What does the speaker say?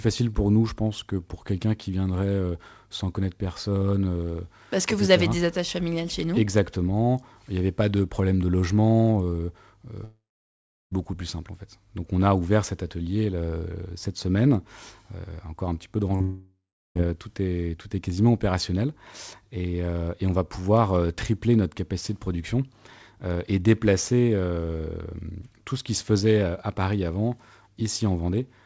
facile pour nous, je pense, que pour quelqu'un qui viendrait euh, sans connaître personne. Parce que vous avez des attaches familiales chez nous Exactement. Il n'y avait pas de problème de logement. beaucoup plus simple en fait. Donc on a ouvert cet atelier cette semaine, encore un petit peu de rangement mais tout, est, tout est quasiment opérationnel et on va pouvoir tripler notre capacité de production et déplacer tout ce qui se faisait à Paris avant ici en Vendée.